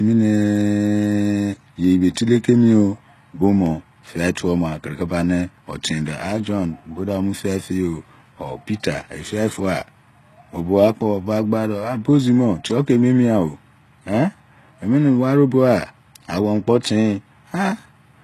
timine yei be etile kemi o, bomo tiyai twobo amene keba otin do ah john bodo omu kiyai piyo or peter epiyai pugha obogha kpo ba gbado bosimo tiyoke ma emigha o? Ehn emene wari obogha? Amominikpo otin ah